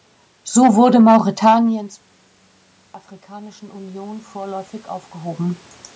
So wurde Mauretaniens Afrikanischen Union vorläufig aufgehoben.